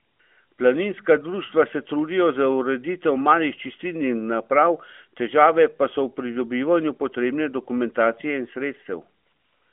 Planinska društva se trudijo za ureditev malih čistilnih naprav, težave pa so v pridobivanju potrebne dokumentacije in sredstev.